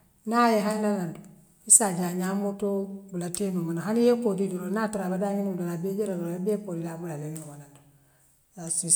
naaye haye naanaŋ, issaa je a ňaamootoo dula kee duluna hani yee kuwo kee dulu naa tara abe daa ňinŋo dulaa abee jee la doroŋ ayee bee kuuol daa bula abe loo ibala to. Haa siissee